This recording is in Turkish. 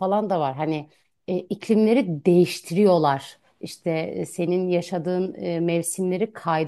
falan da var. Hani e, iklimleri değiştiriyorlar. İşte e, senin yaşadığın e, mevsimleri